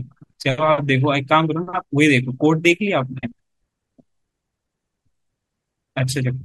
चलो आप देखो एक काम करो ना आप वही देखो कोर्ट देख लिया आपने अच्छा चलो